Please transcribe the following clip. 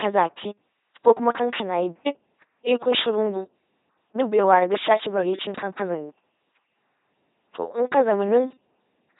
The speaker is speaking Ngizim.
ka zati ko kuma kan ka na yi ikun shinigu dik bewa na gɘshaci baricin kan ka dlami to in ka slaminen